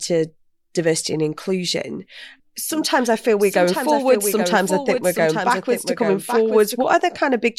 to diversity and inclusion. Sometimes I feel we're going forwards. Sometimes I think we're going backwards to coming forwards. What are the kind of big